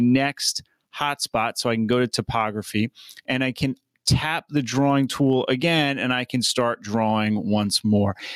next hotspot so I can go to topography and I can tap the drawing tool again and I can start drawing once more.